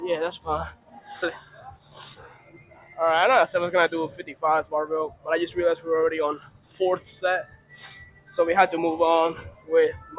Yeah, that's fine. All right, I know I said I was gonna do 55s barbell, but I just realized we are already on fourth set, so we had to move on with